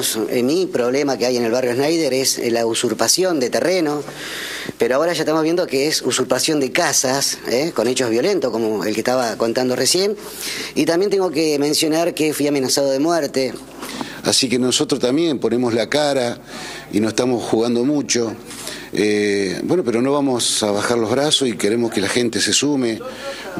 mi problema que hay en el barrio Schneider es la usurpación de terreno. Pero ahora ya estamos viendo que es usurpación de casas, ¿eh? con hechos violentos, como el que estaba contando recién. Y también tengo que mencionar que fui amenazado de muerte. Así que nosotros también ponemos la cara y no estamos jugando mucho. Eh, bueno, pero no vamos a bajar los brazos y queremos que la gente se sume,